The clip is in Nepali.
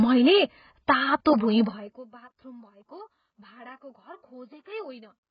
मैले तातो भुइँ भएको बाथरुम भएको भाडाको घर खोजेकै होइन,